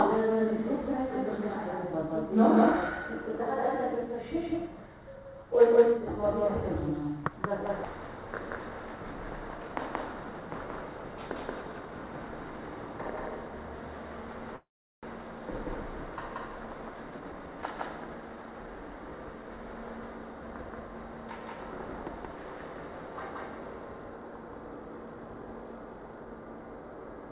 Das war das mit dem Flugzeug und das mit der Eisenbahn. No? Und da hat er ihm das geschickt und es war wieder Thema.